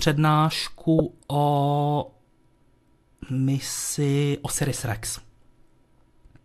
přednášku o misi Osiris Rex.